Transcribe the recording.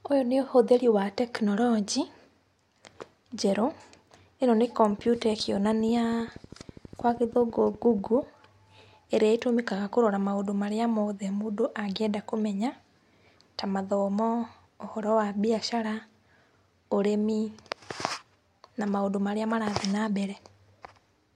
Ũyũ nĩ ũhũthĩri wa tekinoronjĩ njerũ, ĩno nĩ computer ĩkĩonania gwa gĩthũngũ google ĩrĩa ĩtũmĩkaga kũrora maũndũ marĩa mothe mũndũ angĩenda kũmenya ta mathomo, ũhoro wa mbiacara, ũrĩmi na maũndũ marĩa marathiĩ na mbere.